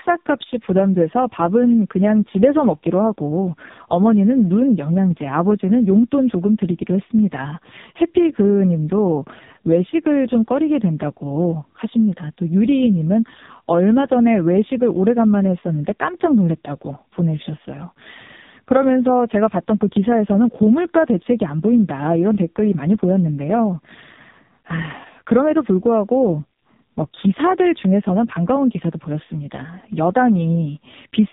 식사값이 부담돼서 밥은 그냥 집에서 먹기로 하고 어머니는 눈 영양제, 아버지는 용돈 조금 드리기로 했습니다. 해피 그 님도 외식을 좀 꺼리게 된다고 하십니다. 또 유리 님은 얼마 전에 외식을 오래간만에 했었는데 깜짝 놀랐다고 보내주셨어요. 그러면서 제가 봤던 그 기사에서는 고물가 대책이 안 보인다 이런 댓글이 많이 보였는데요. 아, 그럼에도 불구하고 뭐 기사들 중에서는 반가운 기사도 보였습니다. 여당이